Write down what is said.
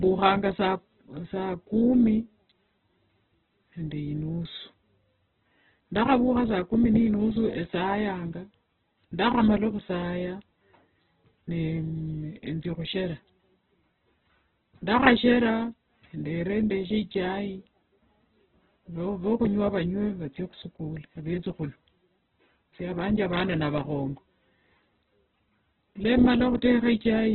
mbukhanga sa kumi inde inusu, ndakhavukha saa kumi nde inusu eyo esayanga, ndakhamala khusaya ninzia khushera, ndere ndeshe ichai, vokhunywa vanywe vathie khusikuli, avethukhulu esye avanje vana navakhongo, nemala khutekha ichai,